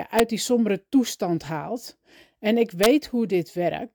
je uit die sombere toestand haalt. En ik weet hoe dit werkt.